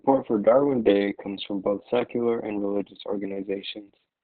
Support for Darwin Day comes from both secular and religious organisations.